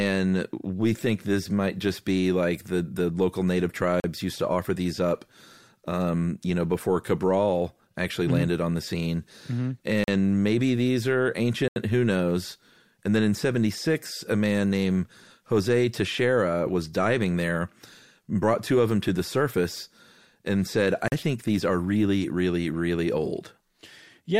and we think this might just be like the the local native tribes used to offer these up, um, you know, before Cabral actually mm-hmm. landed on the scene, mm-hmm. and maybe these are ancient. Who knows? And then in '76, a man named Jose Teixeira was diving there, brought two of them to the surface, and said, "I think these are really, really, really old."